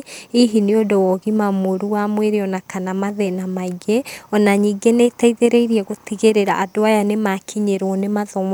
hihi nĩ ũndũ wa ũgima mũru wa mwĩrĩ ona kana mathĩna maingĩ. Ona ningĩ nĩ ĩteithĩrĩirie gũtigĩrĩra andũ aya nĩ makinyĩrwo nĩ mathomo